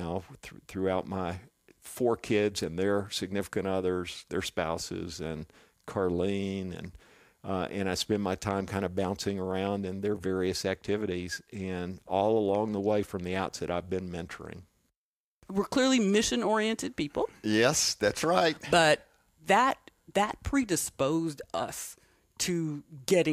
now th- throughout my four kids and their significant others their spouses and carlene and uh, and i spend my time kind of bouncing around in their various activities and all along the way from the outset i've been mentoring we're clearly mission oriented people yes that's right but that that predisposed us to getting